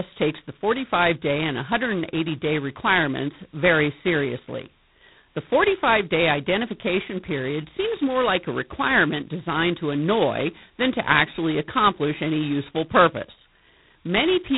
takes the 45 day and 180 day requirements very seriously. The 45 day identification period seems more like a requirement designed to annoy than to actually accomplish any useful purpose. Many people